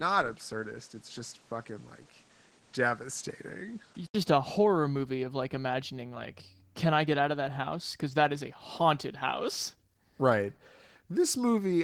not absurdist. It's just fucking like devastating. It's just a horror movie of like imagining like can I get out of that house? Because that is a haunted house. Right. This movie,